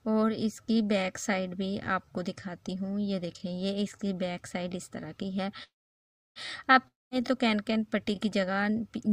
और इसकी back side भी आपको दिखाती हूँ ये देखें ये इसकी बैक साइड इस तरह की है आप तो कैन कैन पट्टी की जगह